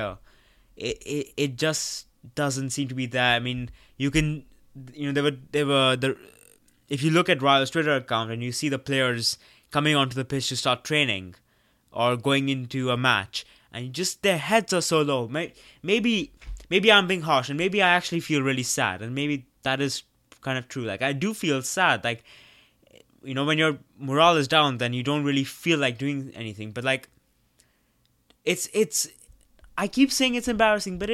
it, it it just doesn't seem to be there. I mean, you can you know there were there were the if you look at Rayo's Twitter account and you see the players coming onto the pitch to start training or going into a match and just their heads are so low. Maybe maybe I'm being harsh and maybe I actually feel really sad and maybe that is kind of true. Like I do feel sad. Like you know when your morale is down then you don't really feel like doing anything. But like it's it's I keep saying it's embarrassing, but